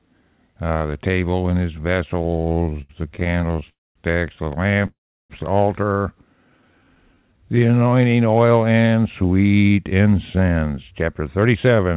uh, the table and his vessels, the candlesticks, the lamps, the altar, the anointing oil, and sweet incense. Chapter 37